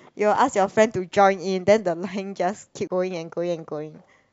you'll ask your friend to join in then the line just keep going and going and going